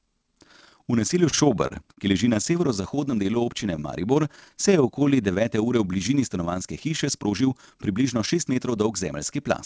V naselju Šober, ki leži na severozahodnem delu občine Maribor, se je okoli devete ure v bližini stanovanjske hiše sprožil približno šest metrov dolg zemeljski plaz.